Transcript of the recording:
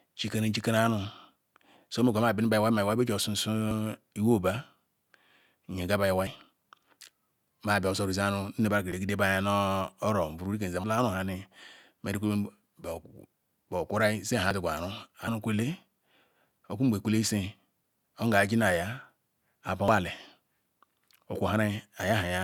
Uikere njikere aru so omekwa iwai eji su iwei bah nyega bah iwai nmabia ozorizor aru elegide bah anya na oro wuru nkem ze mab dula adu ham ni beh kwuoto ayi zeh ayi ziga aru ayi rukwele okungbe kula ise nga aji na ahia iyiba ogbor ali okwor nhaysha